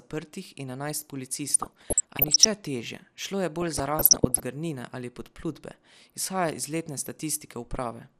zaprtih in enajst policistov, a nihče težje, šlo je bolj za razne odrgnine ali podplutbe, izhaja iz letne statistike uprave.